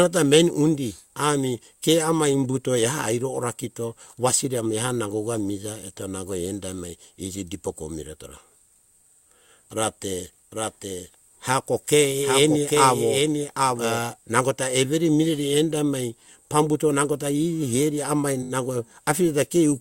meni undi ami ke amai humbuto aire ora wasiri amo eha nango ka mija eto nango enda emai iji dipori miretora. Rate heako ke eni awo nangota everi mereri enda emei pambuto nagota iji hiari amai nango afija ta ke